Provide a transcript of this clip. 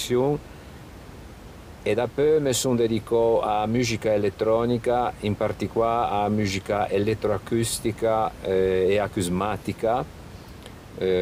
e dapeu me son dedicou a-a muxica elettrònica in particolâ a-a muxica elettroacustica e acusmatica